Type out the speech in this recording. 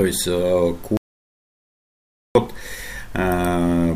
есть э, курс вот. А,